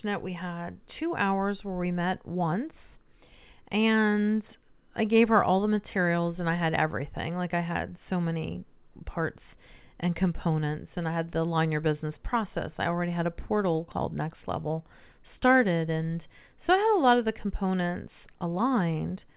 We had two hours where we met once, and I gave her all the materials, and I had everything. Like, I had so many parts and components, and I had the line your business process. I already had a portal called Next Level started, and so I had a lot of the components aligned.